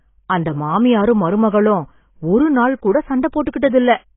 அந்த மாமியாரும் மருமகளும் ஒருநாள் கூட சண்ட போட்டுக்கிட்டதில்ல.